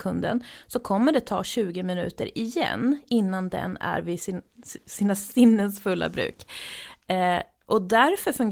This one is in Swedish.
kunden så kommer det ta 20 minuter igen innan den är vid sin, sina sinnens fulla bruk. Eh, och därför fungerar